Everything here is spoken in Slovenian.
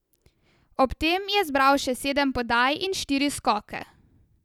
Ob tem je zbral še sedem podaj in štiri skoke.